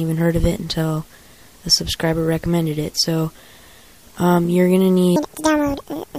even heard of it until a subscriber recommended it, so um, you're going to need to download the,